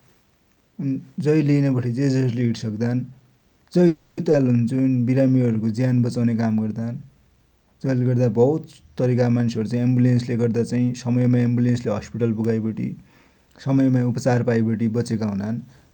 । जै लेनबढे, जे जसेरीलै हिटिसक्दान्, जै तरिकाले हुन्छ यि विरामीको ज्यान बचुन्या काम गद्दान् । जैले गद्दा भौत तरिकाका मान्सुहरु चाही एम्वुलेन्सले चाही समयमा एम्वुलेन्सले हस्पिटल पुगाइवटी समयमा उपचार पाइवटी वच्याका हुनान्